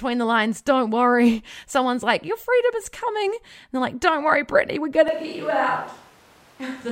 between the lines. Don't worry. Someone's like, your freedom is coming. And they're like, don't worry, Britney, we're going to get you out. this